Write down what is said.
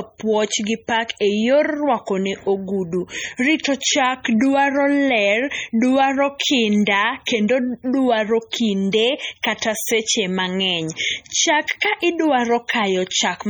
puoch gi pak e yor ruakone ogudu. Rito chak dwaro ler, dwaro kinda, kendo dwaro kinde, kata seche mang'eny. Chak kaidwaro kayo chak